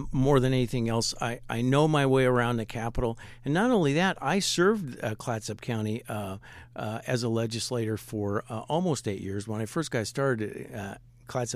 more than anything else. I, I know my way around the Capitol. And not only that, I served uh, Clatsop County uh, uh, as a legislator for almost eight years. When I first got started, Clatsop